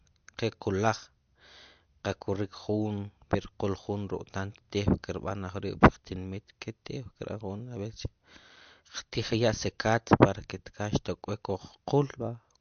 ke qulaj qa kwirik jun ve rqul jun ruk tant teuw kerb'an ajk'ori pqtinmit ke teuw kerb'an aves chi qtij ry'a sakat para ke tkal xt'owik wu qq'ul va